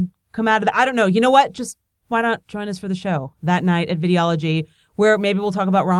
come out of that. I don't know. You know what? Just why not join us for the show that night at Videology where maybe we'll talk about rom